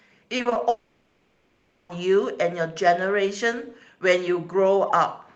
it will you and your generation when you grow up